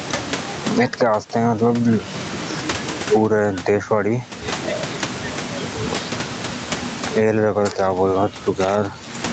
आस्ते तब पुरे देश वाडी वेक्सिन